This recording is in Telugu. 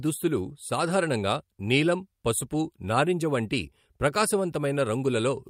దుస్తులు సాధారణంగా నీలం, పసుపు, నారింజ వంటి ప్రకాశవంతమైన రంగులలో